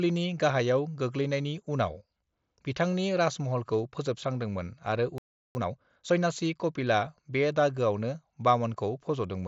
गाहायाव गोगलैनायनि उनाव, बिथांनि राजमहलखौ फोजोबस्रांदोंमोन आरो उनाव सन्यासि कपिलआ बे दागोआवनो वामनखौ फजदोंमोन।"